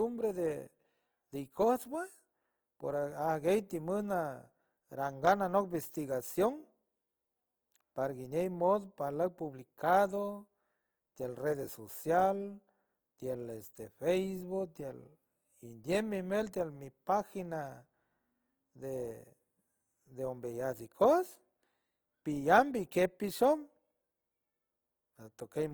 de icosmue por aguey ti mona rangan anot ivestigación paranguinier mos palac publicado ti al redes social ti al este feisbook ti alien limeydi pagina de umbeyajs ikojts piyambikepishom tanto key